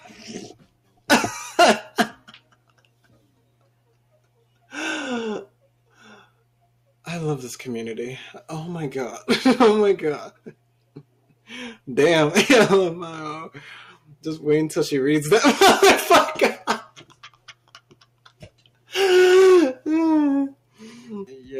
I love this community. Oh my god. oh my god. Damn, LMO. Just wait until she reads that motherfucker.